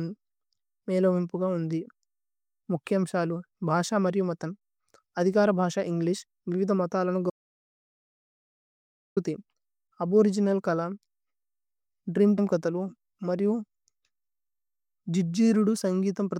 ഉന്ദി മേല വിമ്പു ഗ ഉന്ദി മുഖ്യമ് ശലു ഭശ। മരിയു മതന് അദികര ഭശ ഏന്ഗ്ലിശ് നിവിദ। മതലനു സമ്സ്ക്രുതി। അബോ ഓരിഗിനല് കല ദ്രേഅമ് തിമേ കതലു മരിയു। ജിജി രുദു സന്ഘിഥമ്